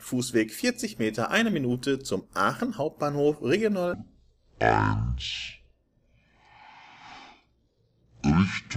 Fußweg 40 Meter, eine Minute zum Aachen Hauptbahnhof, Regional 1 Richtung